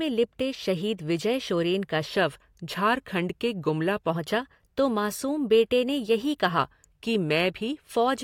में लिपटे शहीद विजय शोरेन का शव झारखण्ड के गुमला पहुँचा तो मासूम बेटे ने यही कहा कि मैं भी फौज़